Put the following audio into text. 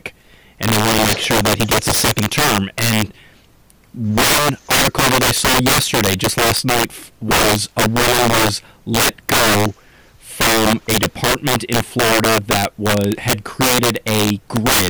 and they want to make sure that he gets a second term. And one article that I saw yesterday, just last night, was mm a woman was let go from a department in Florida that was had created a grid